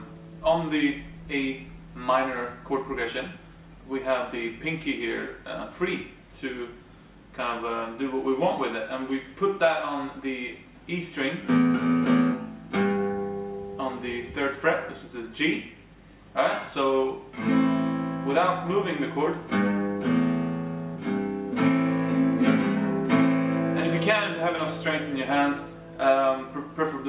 on the A minor chord progression, we have the pinky here uh, free to kind of uh, do what we want with it. And we put that on the E string on the third fret, this is the G. Alright, so without moving the chord. And if you can, if you have enough strength in your hands, um, preferably